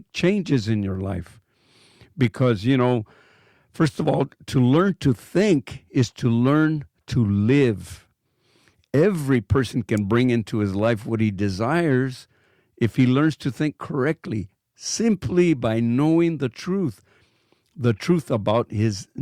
changes in your life because, you know, first of all, to learn to think is to learn to live every person can bring into his life what he desires if he learns to think correctly, simply by knowing the truth, the truth about his